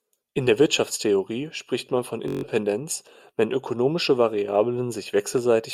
In der Wirtschaftstheorie spricht man von Interdependenz, wenn ökonomische Variablen sich wechselseitig